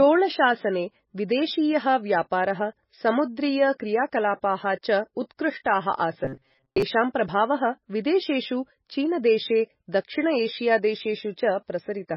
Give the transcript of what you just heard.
चोल शासने विदेशीय़ः व्यापारः, समुद्रीय क्रियाकलापाः च उत्कृष्टाः आसन्, तेषां प्रभावः, विदेशेषु चीनदेशे दक्षिण एशिया देशेषु च प्रसरितः।